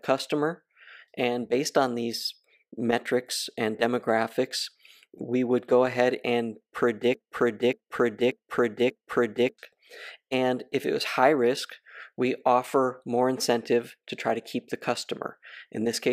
customer, and based on these metrics and demographics, we would go ahead and predict And if it was high risk, we offer more incentive to try to keep the customer. In this case,